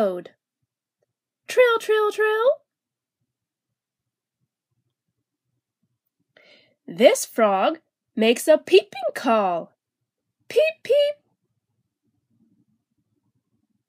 toad. Trill, trill, trill. This frog makes a peeping call. Peep, peep.